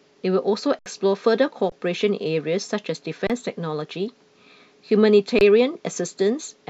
it will also explore further cooperation areas such as defence technology humanitarian assistance